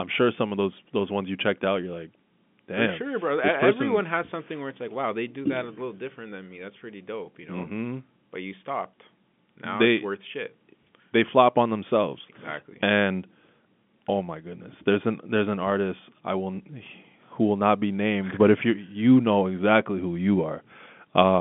I'm sure some of those those ones you checked out, you're like, damn. For sure, bro. Everyone has something where it's like, wow, they do that a little different than me. That's pretty dope, you know. Mm-hmm. But you stopped. Now they, it's worth shit. They flop on themselves. Exactly. And oh my goodness, there's an there's an artist I will who will not be named, but if you you know exactly who you are, um,